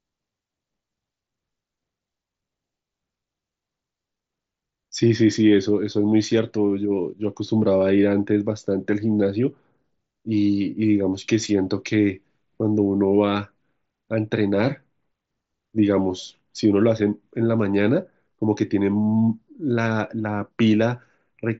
Sí, sí, sí, eso, eso es muy cierto. Yo, yo acostumbraba a ir antes bastante al gimnasio y, y digamos que siento que cuando uno va a entrenar, digamos, si uno lo hace en, en la mañana, como que tiene mm, la, la pila